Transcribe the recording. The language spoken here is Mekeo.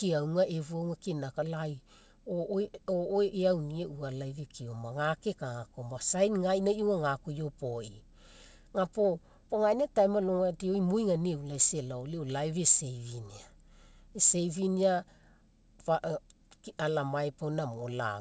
keaga efua keinaka, lai o'o eaunia eualai fekeoma, ga kekagakaga oma. Sign gainii auga ga koa iopoi, ga puo gaina time alogai deo imoi gaina eulaisa elao lau life esavinia. Esavinia alamae pau namo